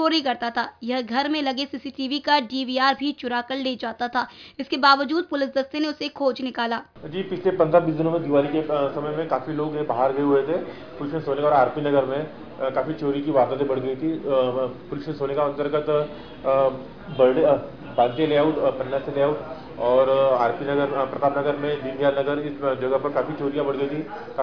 चोरी करता था यह घर में लगे सीसीटीवी का डीवीआर भी चुरा कर ले जाता जाता था इसके बावजूद पुलिस दस्ते ने उसे खोज निकाला जी पिछले पंद्रह बीस दिनों में दिवाली के समय में काफ़ी लोग बाहर गए हुए थे पुलिस सोने और आर नगर में काफ़ी चोरी की वारदातें बढ़ गई थी पुलिस सोने का अंतर्गत बर्डे बांधे लेआउट पन्ना से लेआउट और आरपी नगर प्रताप नगर में दीनदयाल नगर इस जगह पर काफ़ी चोरियां बढ़ गई थी